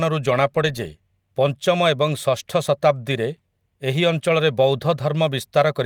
ଜଣାପଡ଼େ ଯେ ପଞ୍ଚମ ଏବଂ ଷଷ୍ଠ ଶତାବ୍ଦୀରେ ଏହି ଅଞ୍ଚଳରେ ବୌଦ୍ଧ ଧର୍ମ ବିସ୍ତାର